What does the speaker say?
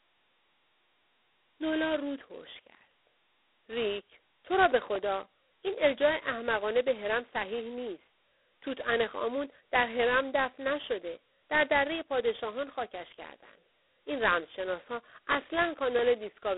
نولا رو ترش کرد. ریک تو را به خدا این ارجاع احمقانه به هرم صحیح نیست. توت انخ آمون در هرم دفن نشده. در دره پادشاهان خاکش کردند. این رمزشناس ها اصلا کانال دیسکاوری